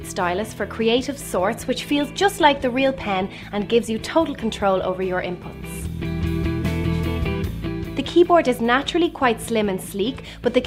stylus for creative sorts which feels just like the real pen and gives you total control over your inputs. The keyboard is naturally quite slim and sleek, but the